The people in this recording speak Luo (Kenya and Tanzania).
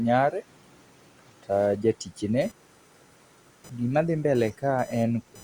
nyare, jatichne. Gima dhi mbele ka en